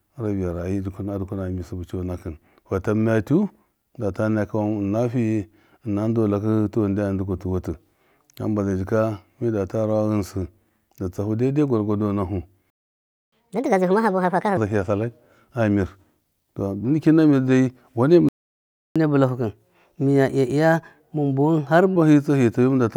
rahɨ na raji a dukuna mami subɨ cɔnakṫ falan malɨ ina fii ina dɔlakɨ tɔ nndiyan ndi kati wuti hamba zai jika midata rawa ghɨnsɨ ndi tsabe daidai kwagwadɔ nahu dɔn tiga buwahu fa kasa zahiya saki a mɨr nikin na mirdai wund mund bulahu kɨ mɨya iza iya man buwun har ba hi tsahiya tsuwai mundata